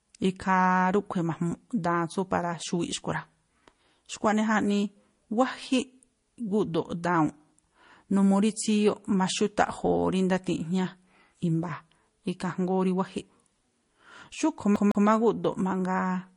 ikhaa rúꞌkhui̱ ma̱jmuꞌ, daan tsú para xuwiꞌ xkui̱ rá. Xkua̱ꞌnii jaꞌnii wájíꞌ gúꞌdo̱ꞌ dawu̱nꞌ, numuu rí tsíyóꞌ maxútaꞌjoo rí ndatiꞌjñá i̱mba̱, ikhaa jngóó rí wájíꞌ. Xúꞌkhui̱ má gúꞌdo̱ꞌ mangaa